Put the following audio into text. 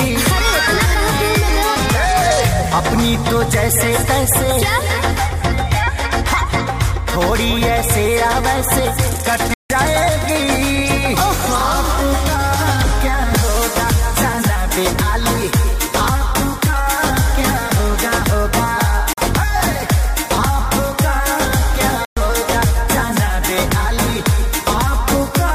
अपनी तो जैसे तैसे थोड़ी ऐसे या वैसे कट जाएगी